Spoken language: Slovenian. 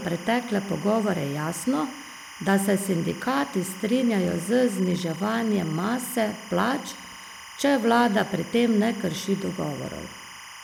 pretekle pogovore jasno, da se sindikati strinjajo z zniževanjem mase plač, če vlada pri tem ne krši dogovorov.